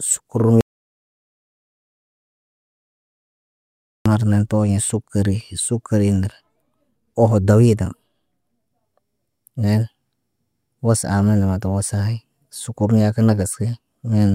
sukuru maardan tuwa ɲe sukari, ri sukari ndal. Oho dawiidan Neen wasa amida mata wasahi. Yen